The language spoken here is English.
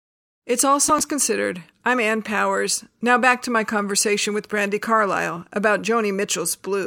It's all songs considered. I'm Ann Powers. Now back to my conversation with Brandi Carlile about Joni Mitchell's Blue.